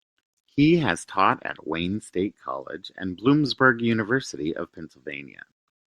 He has taught at Wayne State College and Bloomsburg University of Pennsylvania.